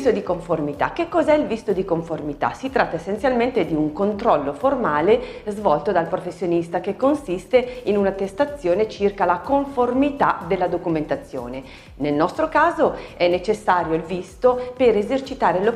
di conformità. Che cos'è il visto di conformità? Si tratta essenzialmente di un controllo formale svolto dal professionista che consiste in un'attestazione circa la conformità della documentazione. Nel nostro caso è necessario il visto per esercitare